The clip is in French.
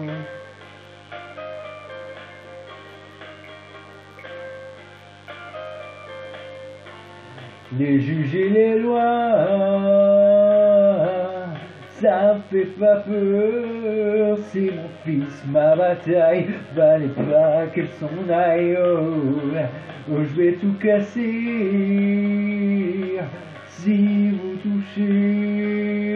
les juges et les lois, ça fait pas peur, c'est mon fils, ma bataille, valait pas qu'elle s'en aille, oh, oh, je vais tout casser, si vous touchez,